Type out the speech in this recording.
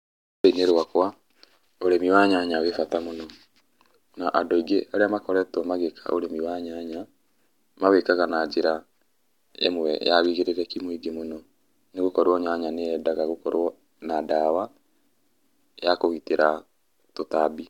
Rũrĩrĩ-inĩ rwakwa, ũrĩmi wa nyanya wĩ bata mũno. Na andũ aingĩ arĩa makoretwo magĩka ũrĩmi wa nyanya, mawĩkaga na njĩra imwe ya ũigĩrĩrĩki mũingĩ mũno. Nĩgũkorwo nyanya nĩyendaga gũkorwo na ndawa ya kũgitĩra tũtambi.